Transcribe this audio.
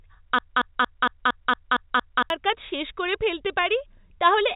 আমার কাজ শেষ করে ফেলতে পারি তাহলে